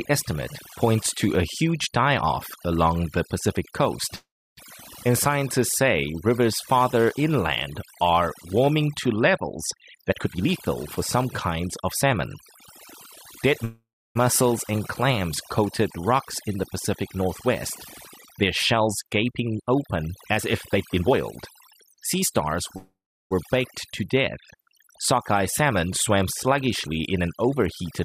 estimate points to a huge die off along the Pacific coast, and scientists say rivers farther inland are warming to levels that could be lethal for some kinds of salmon. Dead mussels and clams coated rocks in the Pacific Northwest, their shells gaping open as if they'd been boiled. Sea stars were baked to death. Sockeye salmon swam sluggishly in an overheated